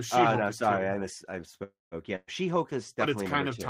she. Oh uh, no, sorry, I mis I spoke. Yeah, no, She Hulk is definitely. But it's kind of two.